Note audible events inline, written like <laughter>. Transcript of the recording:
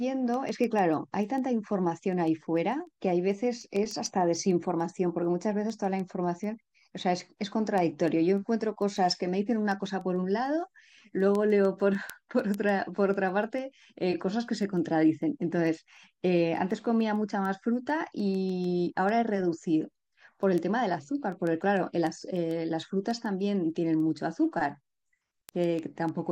leyendo, es que claro, hay tanta información ahí fuera que hay veces es hasta desinformación, porque muchas veces toda la información, o sea, es, es contradictorio. Yo encuentro cosas que me dicen una cosa por un lado, luego leo por, <laughs> por otra, por otra parte eh, cosas que se contradicen. Entonces, eh, antes comía mucha más fruta y ahora he reducido por el tema del azúcar, porque claro, el az- eh, las frutas también tienen mucho azúcar, que tampoco